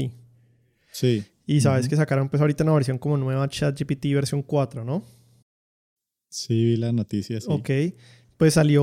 Sí. Y sabes que sacaron pues ahorita una versión como nueva ChatGPT versión 4, ¿no? Sí, vi la noticia, sí. Ok. Pues salió